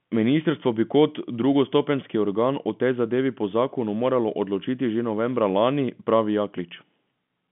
Ministrstvo bi kot drugostopenjski organ o tej zadevi po zakonu moralo odločiti že novembra lani, pravi Jaklič.